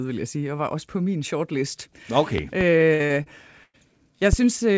vil jeg sige, og var også på min shortlist. Okay. Øh, jeg synes,